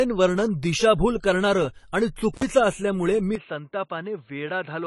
वर्णन दिशाभूल करणारं आणि चुकीचं असल्यामुळे मी संतापाने वेडा झालो